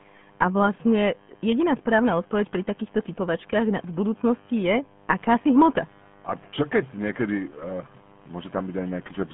A vlastne jediná správna odpoveď pri takýchto typovačkách na, v budúcnosti je, aká si hmota. A čo keď niekedy, uh, môže tam byť aj nejaký, že